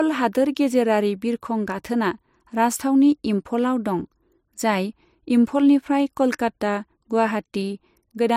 हादोर गेजेरारि बिरखं गाथोनआ राजथावनि इम्फलाव दं, जाय इम्फलनिफ्राय क'लकाता, गुवाहाटी, गोदान